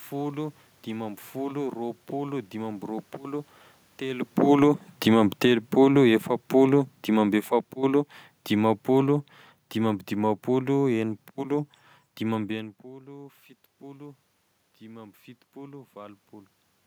folo, dimy amby folo, roapolo, dimy amby roapolo, telopolo, dimy amby telopolo, efapolo, dimy amby efapolo, dimapolo, dimy amby dimapolo, enipolo, dimy amby enipolo, fitopolo, dimy amby fitopolo, valopolo.